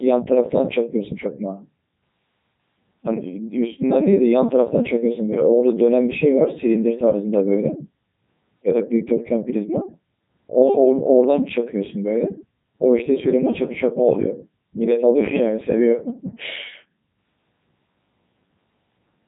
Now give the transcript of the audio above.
yan taraftan çakıyorsun çakmağı. Hani üstünden değil de yan taraftan çakıyorsun böyle orada dönen bir şey var silindir tarzında böyle ya da dikdörtgen prizma. O, or- oradan çakıyorsun böyle. O işte Süleyman Çakı çakma alıyor. Millet alıyor yani seviyor.